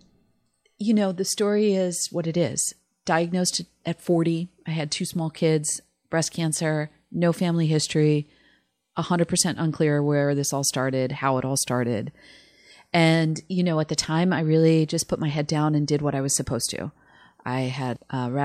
you know, the story is what it is. Diagnosed at 40, I had two small kids, breast cancer, no family history, 100% unclear where this all started, how it all started. And, you know, at the time, I really just put my head down and did what I was supposed to. I had a